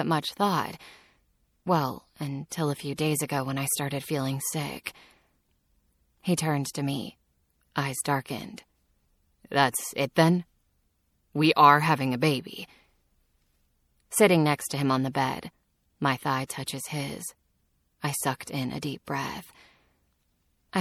it much thought. Well, until a few days ago when I started feeling sick. He turned to me, eyes darkened. That's it then? We are having a baby. Sitting next to him on the bed, my thigh touches his. I sucked in a deep breath. I